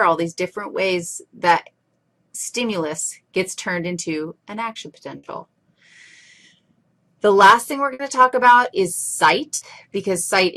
all these different ways that stimulus gets turned into an action potential. The last thing we're going to talk about is sight, because sight